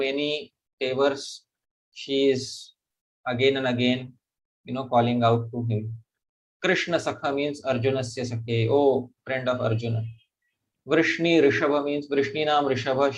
many favors, she is again and again, you know, calling out to him. Krishna Sakha means Arjunasya Sakhe. Oh, friend of Arjuna. Vrishni Rishabha means Vrishninam Rishabha